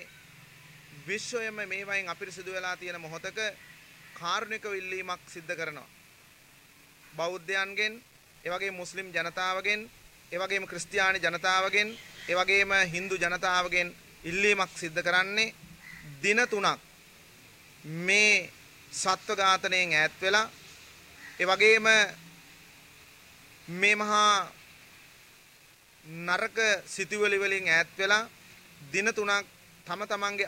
විශ්වයම මේ වයින් අපිරිසිදු වෙලා තියෙන මොහොතක කාරුණික විල්ලීමක් සිද්ධ කරනවා. බෞද්ධයන්ගෙන්, ඒ වගේ මුස්ලිම් ජනතාවගෙන්, ඒ වගේම ක්‍රිස්තියානි ජනතාවගෙන් ඒ වගේම Hindu ජනතාවගෙන් ඉල්ලීමක් සිද්ධ කරන්නේ දින තුනක් මේ සත්ව ඝාතනයෙන් ඈත් වෙලා ඒ වගේම මේ මහා නරක සිතුවිලි වලින් ඈත් වෙලා දින තුනක් තම තමන්ගේ